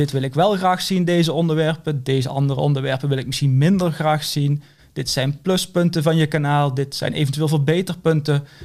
dit wil ik wel graag zien, deze onderwerpen. Deze andere onderwerpen wil ik misschien minder graag zien. Dit zijn pluspunten van je kanaal. Dit zijn eventueel verbeterpunten.